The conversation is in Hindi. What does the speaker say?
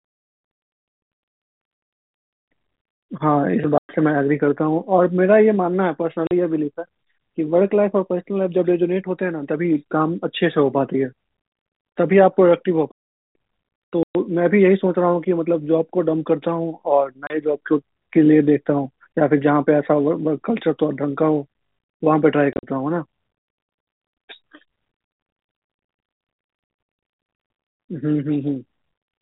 हाँ इस बात से मैं एग्री करता हूँ और मेरा ये मानना है पर्सनली ये बिलीफ है कि वर्क लाइफ और पर्सनल लाइफ जब रेजोनेट होते हैं ना तभी काम अच्छे से हो पाती है तभी आप प्रोडक्टिव हो तो मैं भी यही सोच रहा हूँ कि मतलब जॉब को डंप करता हूँ और नए जॉब के, के लिए देखता हूँ या फिर जहाँ पे ऐसा वर्क कल्चर तो ढंग का हो वहां पे ट्राई करता हूँ ना हम्म हम्म हम्म